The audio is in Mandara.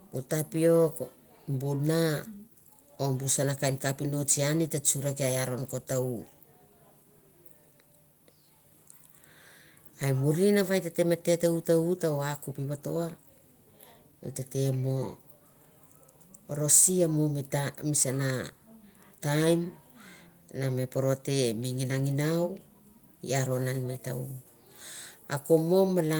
i aron ko ta- u. A i murin va e tete et uta ut o akup vato, i tete mo rose mo mi taim mi sana taim na me poro te mi nginanginau i aron an mi ta- u. A ko mo malan.